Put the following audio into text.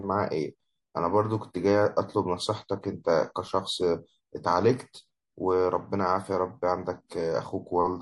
معاه ايه انا برضو كنت جاي اطلب نصيحتك انت كشخص اتعالجت وربنا عافية يا رب عندك آه، اخوك ووالدك